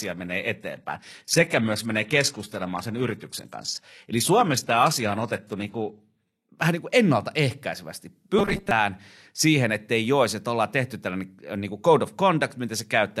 menee eteenpäin. Sekä myös menee keskustelemaan sen yrityksen kanssa. Eli Suomessa tämä asia on otettu niin kuin, vähän niin kuin ennaltaehkäisevästi. Pyritään siihen, ettei joisi, että ollaan tehty tällainen äh, niin kuin code of conduct, miten sä käyttäydyt,